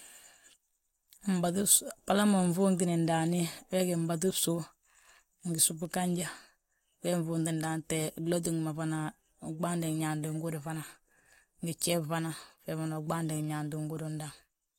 Mabtu bsu, bbala ma nfuuŋti ndaani, be gí mbatu bsu, ngi súbi ganja, wee nfuuŋti ndaani. Te glotin wi ma fana wi ɓaandi, ginyaanti gudi fana. Ngi fjeeb fana, fe fana wi ɓaande ginyaanti gudi udaŋ.